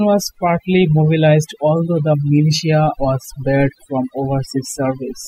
was partly mobilised, although the Militia was barred from overseas service.